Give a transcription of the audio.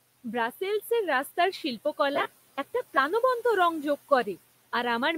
ব্রাসেলসের রাস্তার শিল্পকলা একটা প্রাণবন্ত রঙ যোগ করে আর আমার